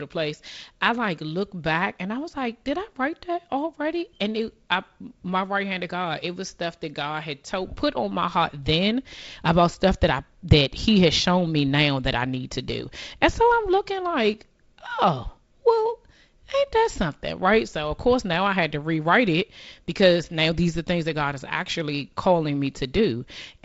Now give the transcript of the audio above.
the place. I like looked back and I was like, did I write that already? And it, I, my right hand of God, it was stuff that God had told, put on my heart then about stuff that I that he has shown me now that I need to do. And so I'm looking like, oh, well, ain't that something, right? So of course now I had to rewrite it because now these are things that God is actually calling me to do.